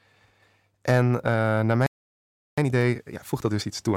En eh, naar mijn idee ja, voegt dat dus iets toe aan